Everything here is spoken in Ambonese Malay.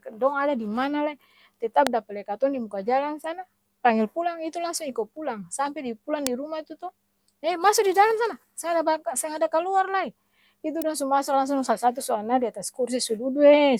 dong ada dimana lae, tetap dapa lia katong di muka jalang sana, panggel pulang, itu langsung iko pulang, sampe di pulang di ruma itu to, ee maso di dalam sana! Seng ada ba seng ada kaluar lai itu dong su maso langsung sat-satu su nae di atas kursi su dudu eee